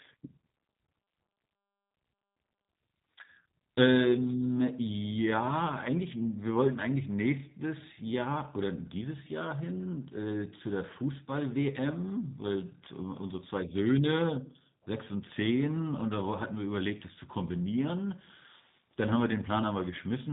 Ähm, ja, eigentlich, wir wollten eigentlich nächstes Jahr oder dieses Jahr hin äh, zu der Fußball-WM, weil t- unsere zwei Söhne, sechs und zehn, und da wo- hatten wir überlegt, es zu kombinieren. Dann haben wir den Plan aber geschmissen,